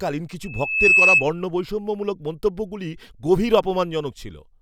চলাকালীন কিছু ভক্তের করা বর্ণবৈষম্যমূলক মন্তব্যগুলি গভীর অপমানজনক ছিল।